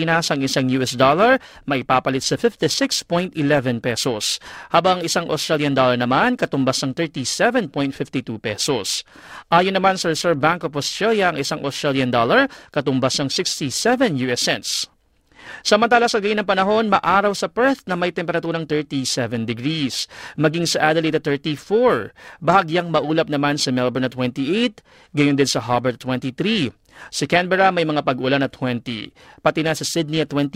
ang isang US dollar maipapalit sa 56.11 pesos, habang isang Australian dollar naman katumbas ng 37.52 pesos. Ayon naman sa Reserve Bank of Australia, ang isang Australian dollar katumbas ng 67 US cents. Samantala sa gayon ng panahon, maaraw sa Perth na may temperaturang 37 degrees, maging sa Adelaide at 34, bahagyang maulap naman sa Melbourne at 28, gayon din sa Hobart 23. Sa Canberra may mga pag-ulan na 20, pati na sa Sydney at